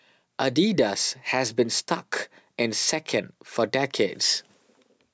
Adidas has been stuck in second for decades